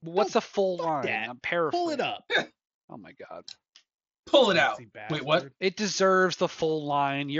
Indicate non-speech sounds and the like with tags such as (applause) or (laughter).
what's don't the full line? That. I'm paraphrasing. Pull it up. (laughs) oh my god. Pull it out. Wait, what? It deserves the full line. You're